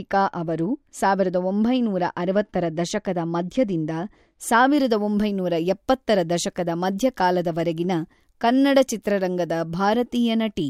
ಅವರು ಸಾವಿರದ ಒಂಬೈನೂರ ಅರವತ್ತರ ದಶಕದ ಮಧ್ಯದಿಂದ ಸಾವಿರದ ಒಂಬೈನೂರ ಎಪ್ಪತ್ತರ ದಶಕದ ಮಧ್ಯಕಾಲದವರೆಗಿನ ಕನ್ನಡ ಚಿತ್ರರಂಗದ ಭಾರತೀಯ ನಟಿ.